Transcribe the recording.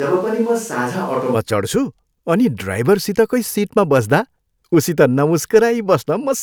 जब पनि म साझा अटोमा चढ्छु अनि ड्राइभरसितैको सिटमा बस्दा ऊसित नमुस्कुराई बस्न म